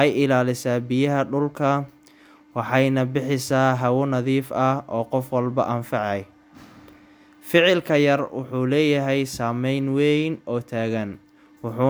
ilaalisaa biyaha dhulka, waxayna bixisaa hawo nadiif ah oo qof walba anfacaay. Ficilkan yar wuxuu leeyahay saameyn weyn oo tagan, wuxuuna